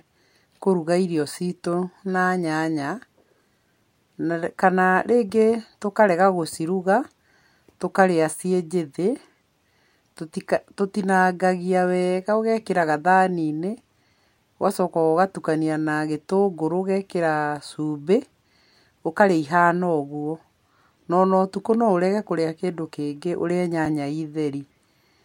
kũruga irio citũ na na nyanya kana rĩngĩ tũkarega gũciruga tũkarĩa ciĩ njĩthĩ, tũtinangagia wega ũgekĩra gathaniinĩ ũgacoka ũgatukania na gĩtũngũrũ ũgekĩra cumbĩ ũkarĩa ihana ũguo ona ũtukũ no ũrege kũrĩa kĩndũ kĩngĩ ũrĩe nyanya ciĩ theri